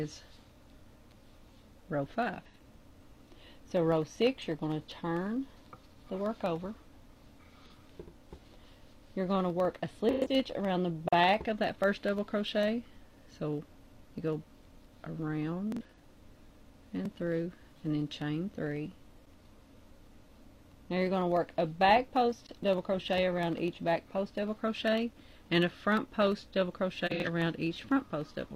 is row 5. So row 6 you're going to turn the work over you're going to work a slip stitch around the back of that first double crochet so you go around and through and then chain three now you're going to work a back post double crochet around each back post double crochet and a front post double crochet around each front post double